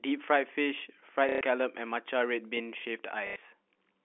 deep fried fish Fried Scallop and matcha red bean shaved ice